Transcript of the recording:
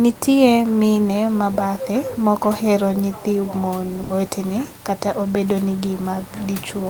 Nitie mine ma bathe ma ok ohero nyithi mon wetene kata obedo ni gin mag dichwo